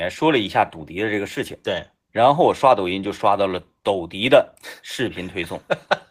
面说了一下赌迪的这个事情，对，然后我刷抖音就刷到了抖迪的视频推送，